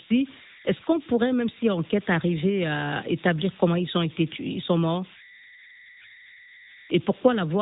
est-ce qu'on pourrait, même si enquête, arriver à établir comment ils ont été ils sont morts Et pourquoi